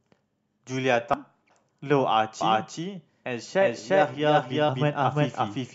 Julia Tan Loh Ah Chee and Shaikh Yahya Bin Ahmed Afifi